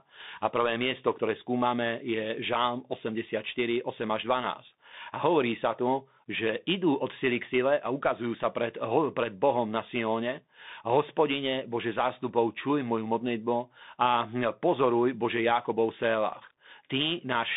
A prvé miesto, ktoré skúmame, je Žám 84, 8 až 12. A hovorí sa tu, že idú od sily k sile a ukazujú sa pred, ho, pred Bohom na Sione. Hospodine, Bože zástupov, čuj moju dbo a pozoruj, Bože Jákobov v sélach. Ty náš